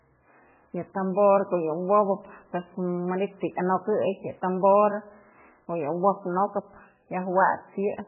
Yë tambor ko'o yë wopëp pues manytë yë yanokëy, yë tamborë ko'o yë wop nokëp, yaj wat's yë.